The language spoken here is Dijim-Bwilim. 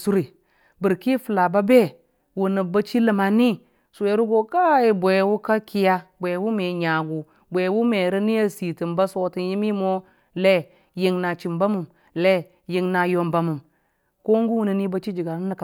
sʊrə bərkifʊlə bə be wʊ nəb bə chi ləməngngi wʊwere go kəi bwe we kə kiyə bwewe me ngəgʊ bwewe merə ni ə switan bə sotan yam le yəngnə chiimbə mʊm le yəngngə yombə mʊn ko gan wʊre ni bə chi a jagan rə